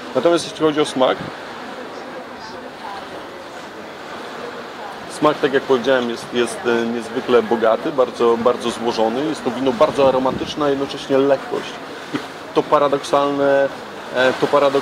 Natomiast jeśli chodzi o smak, Smak, tak jak powiedziałem, jest, jest e, niezwykle bogaty, bardzo, bardzo złożony. Jest to wino bardzo aromatyczne, a jednocześnie lekkość. I to paradoksalne, e, to paradoksalne